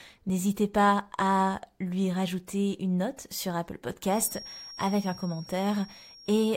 n'hésitez pas à lui rajouter une note sur Apple Podcast avec un commentaire et